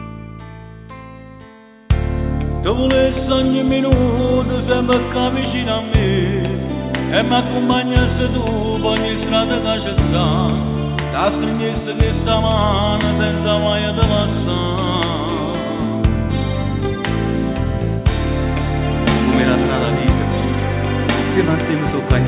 Te volessi ogni minuto Sembra che vicino a me E mi accompagnassi tu Per ogni strada che c'è sta Da stringessi questa mano Senza mai te lasciare